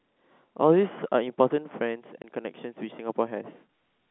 all these are important friends and connections which Singapore has